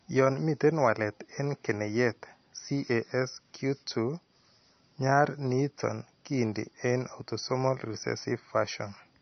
Yon miiten walet en keneyeek CASQ2, nyar niiton kiinti en autosomal recessive fashion.